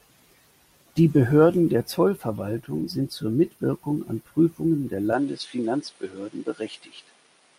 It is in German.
Die Behörden der Zollverwaltung sind zur Mitwirkung an Prüfungen der Landesfinanzbehörden berechtigt.